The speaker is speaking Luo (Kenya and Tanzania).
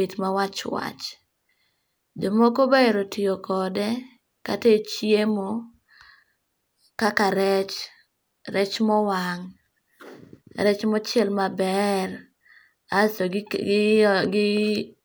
obet mawachwach. Jomoko be ohero tio kode kata e chiemo kaka rech, rech mowang' rech mochiel maber, asto gik gio gii